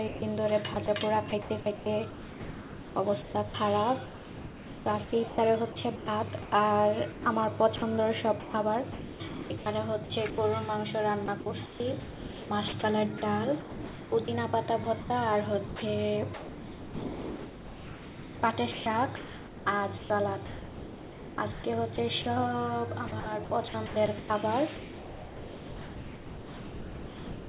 কয়েকদিন ধরে ভাজা পোড়া খাইতে খাইতে অবস্থা খারাপ তো আজকে ইফতারে হচ্ছে ভাত আর আমার পছন্দের সব খাবার এখানে হচ্ছে গরুর মাংস রান্না করছি মাসকালার ডাল পুদিনা পাতা ভর্তা আর হচ্ছে পাটের শাক আর সালাদ আজকে হচ্ছে সব আমার পছন্দের খাবার